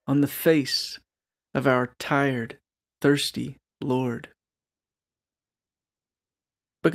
on the face of our tired, thirsty Lord?